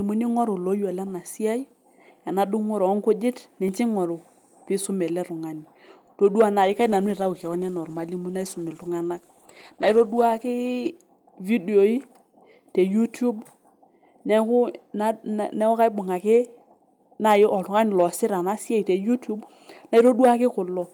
ing'oru loyiolo enasiai, enadungore onkujit ninche ingoru pisum ele tungani , todua nai kaidim nanu aitayu kewon anaa ormwalimui naisum iltunganak naitoduaki vidioi teyoutube neku,, neku kaibung ake nai oltungani losita enasiai teyoutube naitoduaki kulo